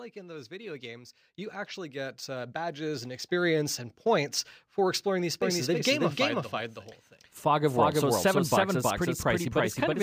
like in those video games you actually get uh, badges and experience and points for exploring these spaces they've gamified the whole thing Fog of World. So it's seven bucks. That's pretty pricey, but it's kind of